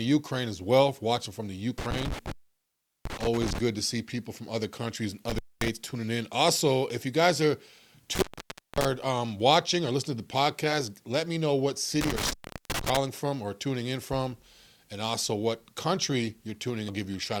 Ukraine as well, watching from the Ukraine. good to see people from other countries and other states tuning in. Also, if you guys are tuning or um, watching or listening to the podcast, let me know what city calling from or tuning in from, and also what country you're tuning I'll give you a shout